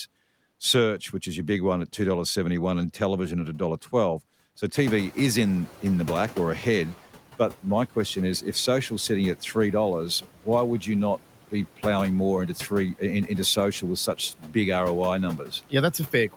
search, which is your big one, at two dollars seventy one, and television at a dollar twelve. So TV is in in the black or ahead. But my question is, if social's sitting at three dollars, why would you not be ploughing more into three in, into social with such big ROI numbers? Yeah, that's a fair